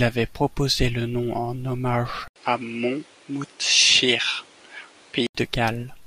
avait proposé le nom en hommage à Monmouthshire, pays de Galles.